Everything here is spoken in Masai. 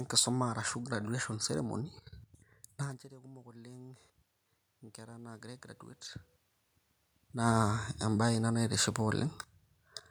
enkisuma arashu graduation ceremony naa nchere kumok oleng nkera naagira ai graduate naa embae ina naitishipa oleng